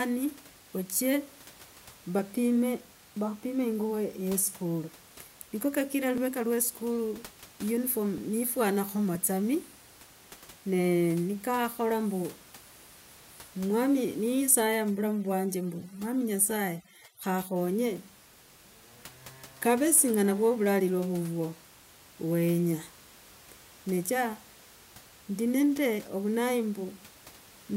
och vapime, vakupime inguvo ye isukulu. Niko akkira oluveka iwe isukule uniform nifuankho matsami n nikakhola mbu, mwami nisaya mumbulamu uwanje mbu mwami nyasaye kha akhonye kave singana vwo vulariro vuvwo vwenya necha ndi nende ovuna mbu